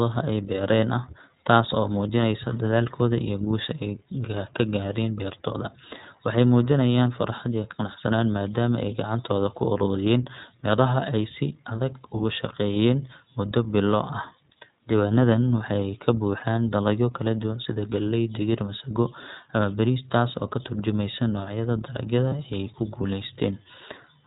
miraha ay beereen ah, taas oo muujinaysa dadaalkooda iyo guusha ay ka gaareen beertooda. Waxay muujinayaan farxad iyo qanacsanaan maadaama ay gacantooda ku ururiyeen midhaha ay si adag ugu shaqeeyeen muddo bilo ah. Jawaanadan waxay ka buuxaan dalagyo kala duwan sida galley, digir, masago ama bariis taas oo ka turjumaysa noocyada dalagyada ay ku guuleysteen.